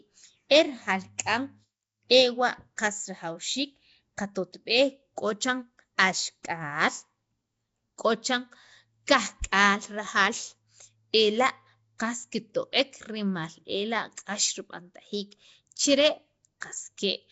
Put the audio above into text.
e rajal k'an ewa' qas rajawxiik qatotb'ej k'o chiran axk'aal k'o chiran kajk'aal rajaal ela' qas kito'ek rimal ela' k'ax rib'antajiik chire' qas ke'